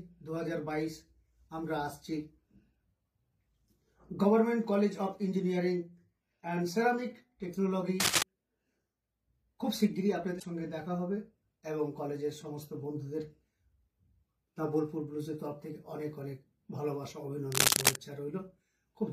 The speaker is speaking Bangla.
দু আমরা আসছি government college of engineering and ceramic technology খুব শিগগিরই আপনাদের সঙ্গে দেখা হবে এবং কলেজের সমস্ত বন্ধুদের দা বোলপুর ব্লুজের তরফ থেকে অনেক অনেক ভালোবাসা অভিনন্দন শুভেচ্ছা রইল খুব